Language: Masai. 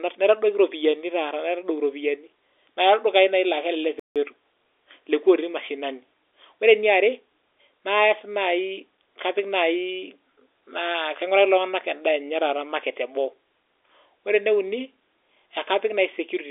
menat naitadoi iropiani Ore eniare naa kainguraki iltunganak osokoni lenche teboo ore enieuni naa kapik nai